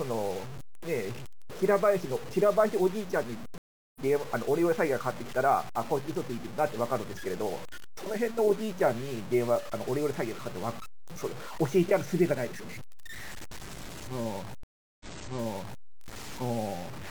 の、ねえ、平林の、平林おじいちゃんに、電話、あの、オレオレ詐欺がかかってきたら、あ、こいつ嘘ついてるなってわかるんですけれど、その辺のおじいちゃんに電話、あの、オレオレ詐欺がかかってわ、それ、教えてやる術がないですよね。うん。うん。